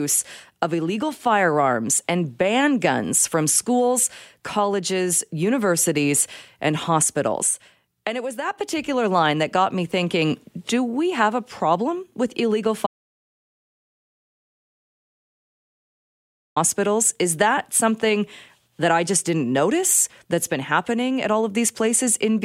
use of illegal firearms and ban guns from schools, colleges, universities, and hospitals. And it was that particular line that got me thinking do we have a problem with illegal hospitals? Is that something that I just didn't notice that's been happening at all of these places in